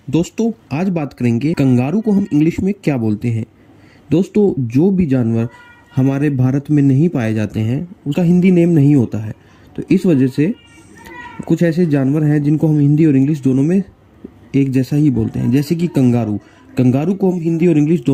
दोस्तों आज बात करेंगे कंगारू को हम इंग्लिश में क्या बोलते हैं दोस्तों जो भी जानवर हमारे भारत में नहीं पाए जाते हैं उसका हिंदी नेम नहीं होता है तो इस वजह से कुछ ऐसे जानवर हैं जिनको हम हिंदी और इंग्लिश दोनों में एक जैसा ही बोलते हैं जैसे कि कंगारू कंगारू को हम हिंदी और इंग्लिश